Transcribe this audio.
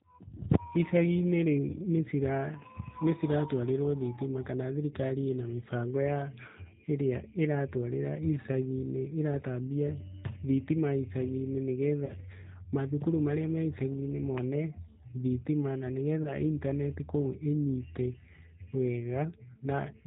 Icagi-inĩ rĩu nĩ ciratwarĩrwo thitima, kana thirikari ĩna mĩbango ya ĩrĩa ĩratwarĩra icagi-inĩ, ĩratambia thitima icagi-inĩ nĩ getha mathukuru marĩ me icagi-inĩ mone thitima na nĩ getha intaneti kũu ĩnyite wega. Na